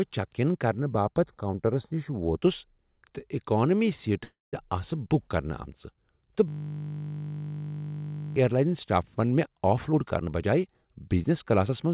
check in کرنہٕ باپت counters نش ووتس تہٕ اکانومی سیٹہٕ آسہٕ بک کرنہٕ آمژٕ، تہٕ اییر لاین سٹافن مےٚ آف لوڈ کرنہٕ بجایہ بزنس کلاسس منٛز